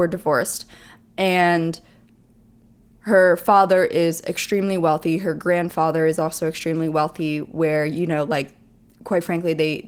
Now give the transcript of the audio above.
divorced and her father is extremely wealthy. Her grandfather is also extremely wealthy, where, you know, like, quite frankly, they,